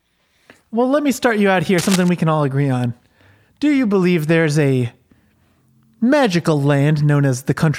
Well, let me start you out here, something we can all agree on. Do you believe there's a magical land known as the country